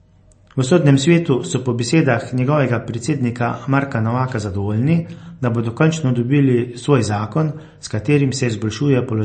V Sodnem svetu so po besedah njegovega predsednika Marka Novaka zadovoljni, da bodo končno dobili svoj zakon, s katerim se izboljšuje